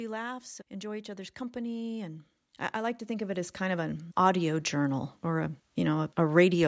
few laughs, enjoy each other's company, and I, I like to think of it as kind of an audio journal or a you know a, a radio